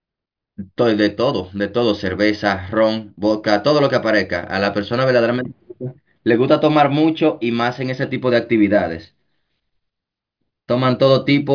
de to- de todo, de todo, cerveza, ron, vodka, todo lo que aparezca, a la persona verdaderamente le gusta tomar mucho y más en ese tipo de actividades. Toman todo tipo